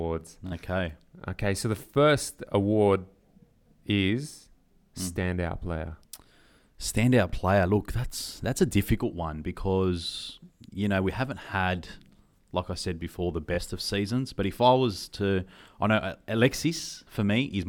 awards. Okay. Okay, so the first award is hmm. standout player. Standout player. Look, that's that's a difficult one because you know we haven't had, like I said before, the best of seasons. But if I was to, I know uh, Alexis for me is